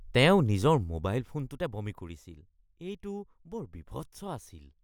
তেওঁ নিজৰ মোবাইল ফোনটোতে বমি কৰিছিল। এইটো বৰ বীভৎস আছিল।